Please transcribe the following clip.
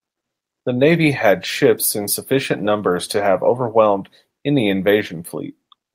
The navy had ships in sufficient numbers to have overwhelmed any invasion fleet.